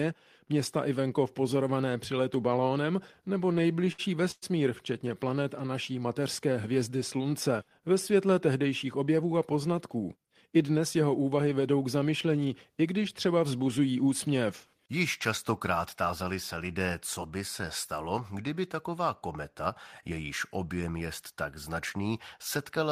města i venkov pozorované při letu balónem, nebo nejbližší vesmír, včetně planet a naší mateřské hvězdy Slunce, ve světle tehdejších objevů a poznatků. I dnes jeho úvahy vedou k zamyšlení, i když třeba vzbuzují úsměv. Již častokrát tázali se lidé, co by se stalo, kdyby taková kometa, jejíž objem jest tak značný, setkala